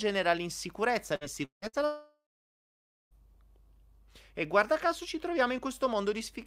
genera l'insicurezza, l'insicurezza la E guarda caso ci troviamo in questo mondo di